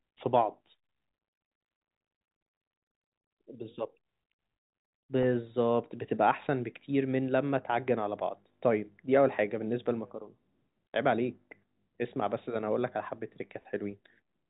في بعض بالظبط بالظبط بتبقى احسن بكتير من لما تعجن على بعض طيب دي اول حاجه بالنسبه للمكرونه عيب عليك اسمع بس ده انا هقول لك على حبه تريكات حلوين